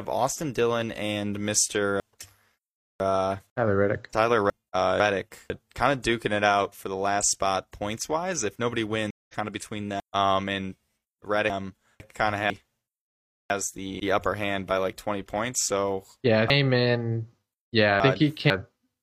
have Austin Dillon and Mister uh, Tyler Reddick. Tyler Reddick uh, kind of duking it out for the last spot points wise. If nobody wins, kind of between them. Um, and Reddick kind of has the the upper hand by like 20 points. So yeah, I think uh, he came in, yeah,